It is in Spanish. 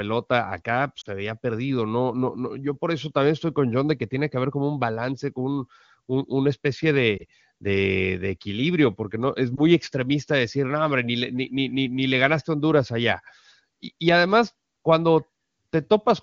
pelota, acá pues, se había perdido, ¿no? No, no, yo por eso también estoy con John de que tiene que haber como un balance, con un, una especie de, equilibrio, porque no es muy extremista decir, no, hombre, ni le, ni, ni, le ganaste a Honduras allá. Y, además, cuando te topas